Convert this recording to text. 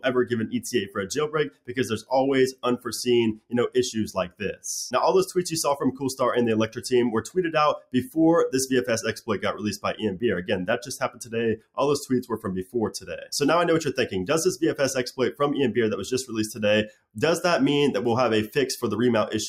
ever give an ETA for a jailbreak because there's always unforeseen, you know, issues like this this. Now all those tweets you saw from Coolstar and the Electra team were tweeted out before this VFS exploit got released by Ian Beer. Again, that just happened today. All those tweets were from before today. So now I know what you're thinking. Does this VFS exploit from Ian Beer that was just released today, does that mean that we'll have a fix for the remount issues